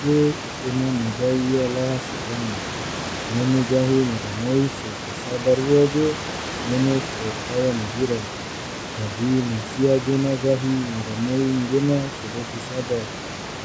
ge ena ma gai ia laha se jang, ngone gahi ngaramoi se fo sabar ua ge ngone fo paya majira dadi mansia gena gahi ngaramoi gena so dofu sabar